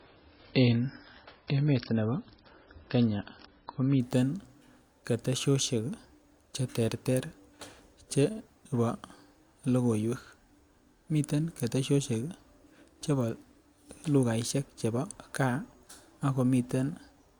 En emet nebo kenya komiten ketesoshet cheterter chebo lokoiwek miten ketesoshet chebo lukait nebo gaa ak komiten